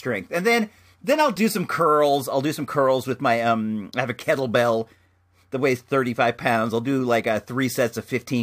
strength. And then then I'll do some curls. I'll do some curls with my um. I have a kettlebell that weighs 35 pounds. I'll do like uh, three sets of 15